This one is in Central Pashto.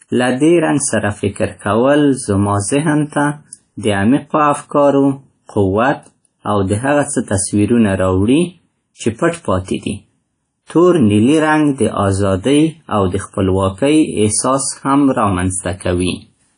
له دې رنګ سره فکر کول زما ذهن ته د عمیقو افکارو، قوت او د هغه څه تصویرونه راوړي چې پټ پاتې دي. تور نیلي رنګ د ازادي او د خپلواکۍ احساس هم را منځ ته کوي.